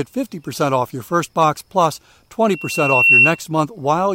50% off your first box plus 20% off your next month while